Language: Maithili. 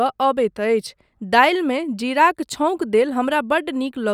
अबैत अछि, दालिमे जीराक छौंक देल हमरा बड्ड नीक